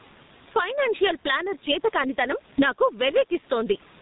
Financial planner చేతకానితనం నాకు వెర్రెక్కిస్తోంది!